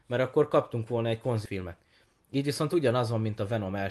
mert akkor kaptunk volna egy konzisztens filmet. Így viszont ugyanaz van, mint a Venom